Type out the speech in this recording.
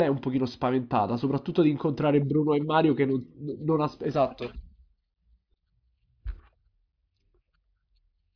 lei un pochino spaventata, soprattutto di incontrare Bruno e Mario che non, non as- Esatto.